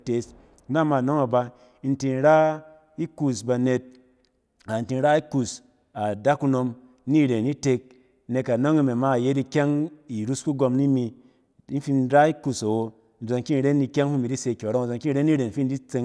tees. Na ma nↄng aba, in tin ra ikus banet, a in tin ra ikus adakunom ni ren itek nek anↄng e me ma ayet ikyɛng irus kagↄm ni mi. In fin ra ikus awo zↄng kɛ in ren ikyɛng fi imi di se kyↄrↄng awo. zↄng ki in ren iren fi indi tseng